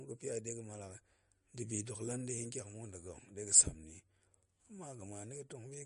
muk ga̱pya yi, ɗe ga̱malak yi nda̱bi dok la nɗe ntyak muk nda̱ ga̱ ɗe gasam niyi, kuma ga̱ muan da̱ga̱g tong